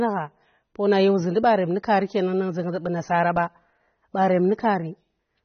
nu gha poona ye wuzinda barem nu kaari kenan nang zunga za bu nasara ba, barem nu kaari